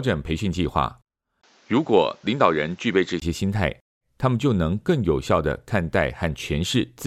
整培训计划。如果领导人具备这些心态，他们就能更有效地看待和诠释自